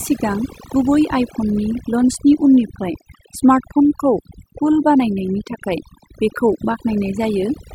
सिगां गुबै आइफननि लन्चनि उननिफ्राय, स्मार्टफनखौ कुल बानायनायनि थाखाय बेखौ बाखनायनाय जायो,